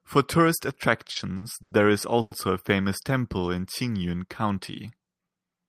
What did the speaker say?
For tourist attractions, there is also a famous temple in Qingyun County.